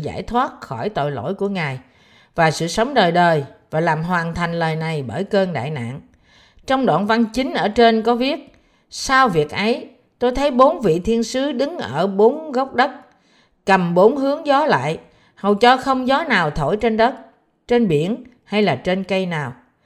giải thoát khỏi tội lỗi của Ngài và sự sống đời đời và làm hoàn thành lời này bởi cơn đại nạn. Trong đoạn văn chính ở trên có viết, sau việc ấy, tôi thấy bốn vị thiên sứ đứng ở bốn góc đất, cầm bốn hướng gió lại, hầu cho không gió nào thổi trên đất, trên biển hay là trên cây nào.